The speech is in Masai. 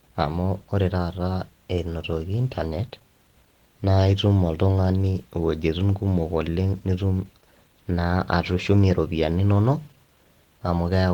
amu oree taata enoitoki intanet naa itum oltungani iwojitin kumok oleng nitum naa atushumie iropiyiani inonok amu keeku